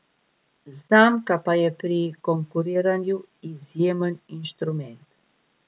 znamka pa je pri konkuriranju izjemen inštrument.